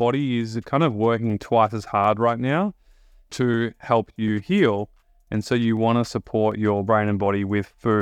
body is kind of working twice as hard right now to help you heal. And so you want to support your brain and body with food